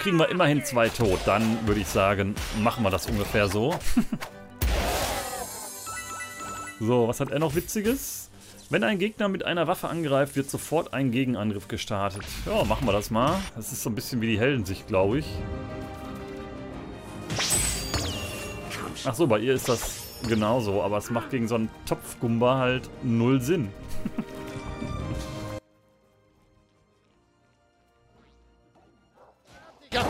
kriegen wir immerhin zwei tot. Dann würde ich sagen, machen wir das ungefähr so. so, was hat er noch Witziges? Wenn ein Gegner mit einer Waffe angreift, wird sofort ein Gegenangriff gestartet. Ja, machen wir das mal. Das ist so ein bisschen wie die Heldensicht, glaube ich. Ach so, bei ihr ist das genauso, aber es macht gegen so einen Topfgumba halt null Sinn.